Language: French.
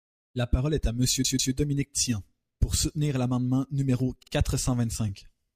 La parole est à Monsieur Dominique Tian, pour soutenir l’amendement numéro quatre cent vingt-cinq.